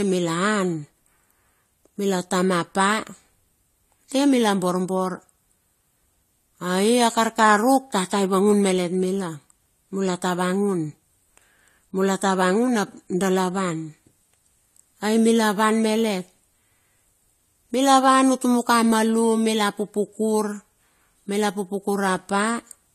mila an. Mila tama pa mitinge mila borbor. Ai a kakaruk tata i vangun malet mila, mula tavangun mula tavangun ap dala wan. Ai mila van ma let, mila van utumaka malum mila pupukur, mila pupukur rap pa